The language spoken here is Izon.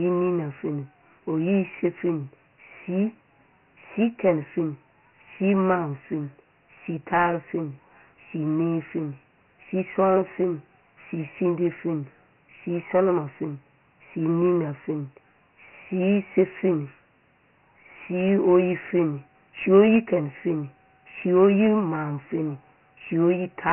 ninaf feni, oyi ise feni, sii, sii keni feni, sii maamu feni, sii taaru feni, sii nein femi, sii sonron feni, sii sindiye femi, sii sonoma feni, sii nina feni, sii ise feni, sii oyi feni, sii oyi kemi feni, sii oyi maamu feni, sii oyi taaru